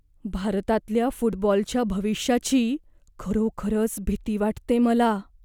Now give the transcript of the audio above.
भारतातल्या फुटबॉलच्या भविष्याची खरोखरच भीती वाटते मला.